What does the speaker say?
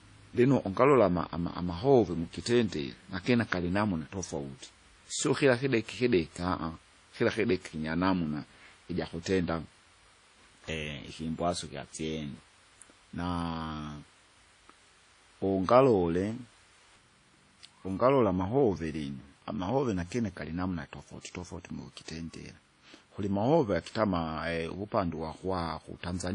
lino ungalolama ama- ama- amahovyo nikitindere, nakyene akalinamuna tofauti. Sio kira kideke ikideka, kila kideke kinya namuna, ijakutenda, ikingwasu ikyatsyene, naa, unalole, ungalole amahove lino, amahove nakyene nakyene kalinamna tofauti tofauti mukitendera. Kulimahove akitamaa uvupande uvakwa kutanzania